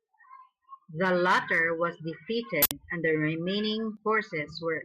The latter was defeated and the remaining forces were